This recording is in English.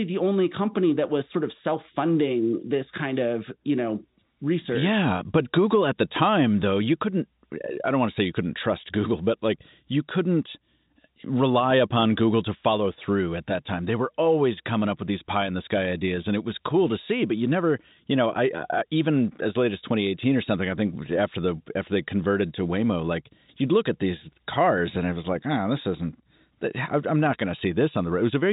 the only company that was sort of self funding this kind of, you know, research. Yeah. But Google at the time, though, you couldn't, I don't want to say you couldn't trust Google, but like you couldn't rely upon Google to follow through at that time. They were always coming up with these pie in the sky ideas, and it was cool to see. But you never, you know, I, I, even as late as 2018 or something, I think after the after they converted to Waymo, like you'd look at these cars, and it was like, ah, oh, this isn't. I'm not going to see this on the road. It was a very